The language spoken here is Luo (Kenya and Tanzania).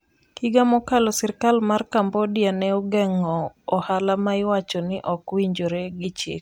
Higa mokalo, sirikal mar Cambodia ne ogeng'o ohala ma iwacho ni ok owinjore gi chik.